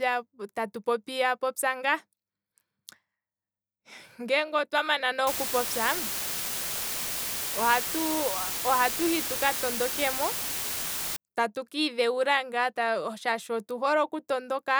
popyapopya ngaa, ngeenge otwa mana ne okupopya. ohatu ohatu hi tuka tondo kemo, tatu kiidhewula ngaa shashi otu hole oku tondoka